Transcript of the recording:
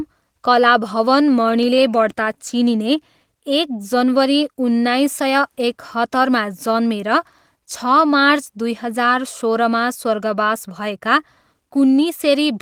कलाभवन मणिले बढ्ता चिनिने, एक जनवरी उन्नाइस सय एकहत्तरमा जन्मेर, छ मार्च दुई हजार सोह्रमा स्वर्गवास भएका कुन्निसेरी